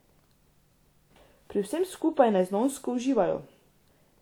In pri vsem skupaj neznansko uživajo!